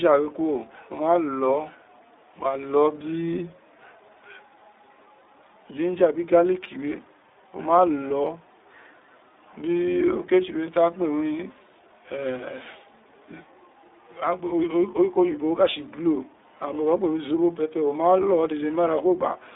we kuro, wo ma loi gba lọ biri jinja biri galic we. wo ma lo. biri okeji ta kpe urun ta kpe wun orukọ oyibo ka tse glove and ta ka kpe wu zobo pepper wo ma kọ aghai dede ma ra gbo gba